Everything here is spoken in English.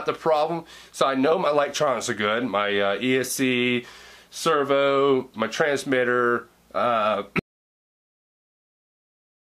the problem. So I know my electronics are good, my uh, ESC, servo, my transmitter, uh,